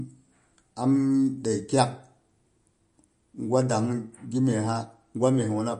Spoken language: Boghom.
am ɗai kyak gwa dang gi meha gwa meh guna